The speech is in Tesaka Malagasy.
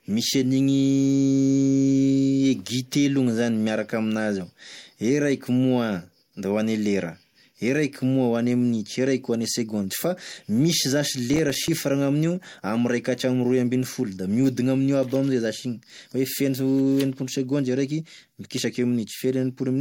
misy an'igny aiguille telo igny zany e miaraka aminazy ao, e raiky moa da hoane lera, e raiky moa hoane minitry, e raiky hoane segôndy fa misy zasy e lera sifra gn'aminio ame ray ka hatramin'ny roa ambenifolo da miodigny amin'io aby amizay zasy igny, oe feno enimpolo segôndra e raiky mikisaky minitry, feno enimpolo